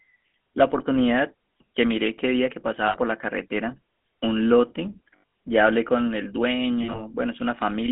La oportunidad que miré qué día que pasaba por la carretera, un lote, ya hablé con el dueño, bueno, es una familia